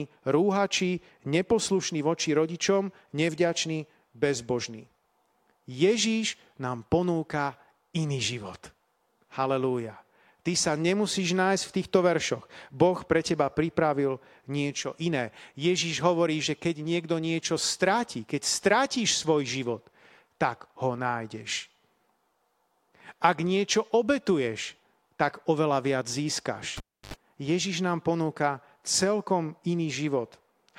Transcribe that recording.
rúhači, neposlušní voči rodičom, nevďační, bezbožní. Ježíš nám ponúka iný život. Halelúja. Ty sa nemusíš nájsť v týchto veršoch. Boh pre teba pripravil niečo iné. Ježíš hovorí, že keď niekto niečo stráti, keď strátiš svoj život, tak ho nájdeš. Ak niečo obetuješ, tak oveľa viac získaš. Ježiš nám ponúka celkom iný život.